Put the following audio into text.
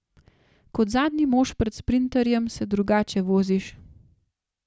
Kot zadnji mož pred sprinterjem se drugače voziš.